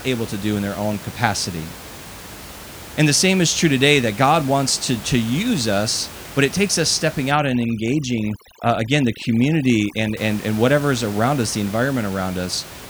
able to do in their own capacity and the same is true today that god wants to to use us but it takes us stepping out and engaging uh, again the community and and and whatever is around us, the environment around us,